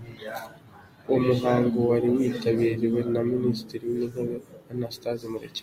Uwo muhango wari witabiriwe na Minisitiri w’Intebe, Anastase Murekezi.